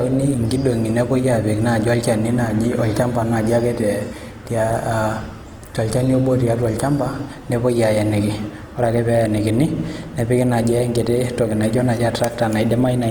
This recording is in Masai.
keyawuaki nkidongi neponui apik olchani olchamba nai ake nepuoi aeniki nepiki enkiti toki naijo atraka naidim